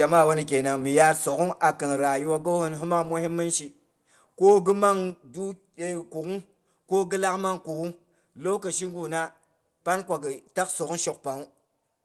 jama'a kenang, ko mi yaar sogh a kin rayuwa gosin himang muhiminshi, ko ghinmang duki e kugh, ko ghi laak mang kuk'gh, lokashi gu na pan ko ghi tak sogh shok pangwu